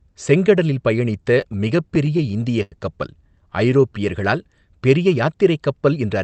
செங்கடலில் பயணித்த மிகப்பெரிய இந்தியக் கப்பல், ஐரோப்பியர்களால் பெரிய யாத்திரை கப்பல் என்று